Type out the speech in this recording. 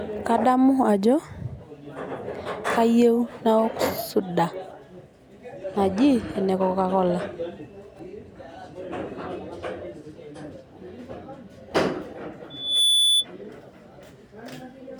kadamu ajo kayieu naok suda naji ene coca cola